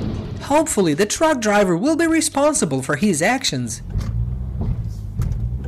Hopefully, the truck driver will be responsible for his actions.